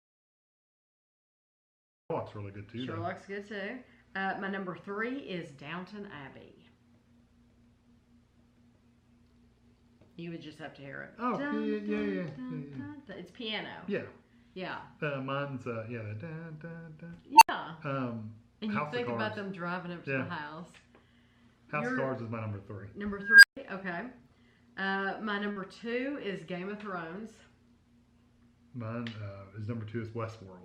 Sherlock's really good too. Sherlock's though. good too. Uh, my number three is Downton Abbey. You would just have to hear it. Oh, dun, yeah, yeah, yeah, dun, yeah, yeah. It's piano. Yeah. Yeah. Uh, mine's, uh, yeah, the Yeah. Um, and you think about them driving up to yeah. the house. House Your, of Cards is my number three. Number okay. Uh, my number two is Game of Thrones. Mine uh, is number two is Westworld,